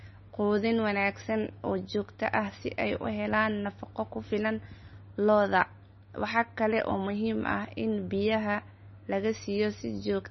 qudhin wanagsan oo jogto ah si ee u helan nafaqo kufilan,